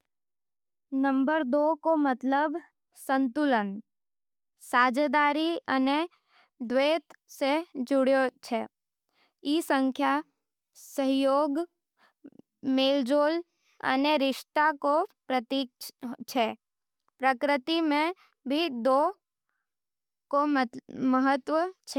नंबर दो रो मतलब संतुलन, साझेदारी अने द्वैत सै जोड़ा जावे। ई संख्या सहयोग, मेलजोल अने रिश्ते रो प्रतीक होवे। प्रकृति में भी दो रो महत्व होवे,